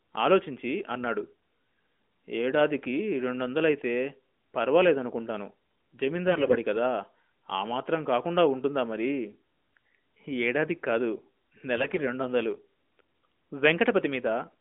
ఆలోచించి అన్నాడు ఏడాదికి రెండొందలైతే పర్వాలేదనుకుంటాను జమీందారుల బడి కదా ఆ మాత్రం కాకుండా ఉంటుందా మరి ఏడాదికి కాదు నెలకి రెండొందలు వెంకటపతి మీద